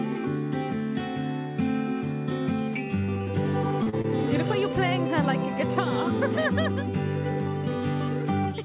Ha ha ha!